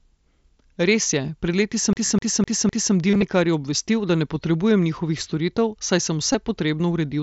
Res je, pred leti sem dimnikarje obvestil, da ne potrebujem njihovih storitev, saj sem vse potrebno uredil